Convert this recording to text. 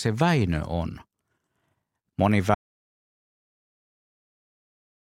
se Väinö on. Moni